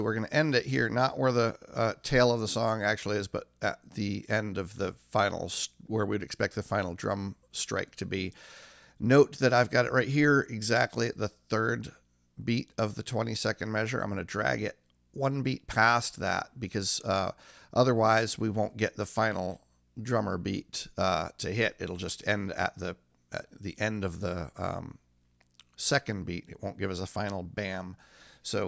we're going to end it here, not where the uh, tail of the song actually is, but at the end of the final, where we'd expect the final drum strike to be. Note that I've got it right here exactly at the third beat of the 20 second measure. I'm going to drag it one beat past that because uh, otherwise we won't get the final drummer beat uh, to hit. It'll just end at the at the end of the um, second beat. It won't give us a final bam. So